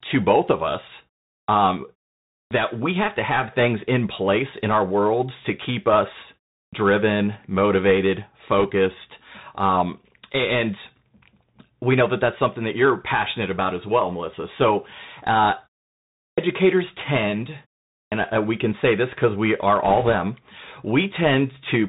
to both of us. Um, that we have to have things in place in our worlds to keep us driven, motivated, focused, um, and we know that that's something that you're passionate about as well, Melissa. So, uh, educators tend, and uh, we can say this because we are all them, we tend to